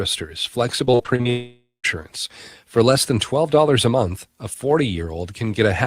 Foresters Flexible Premium Insurance. For less than $12 a month, a 40-year-old can get a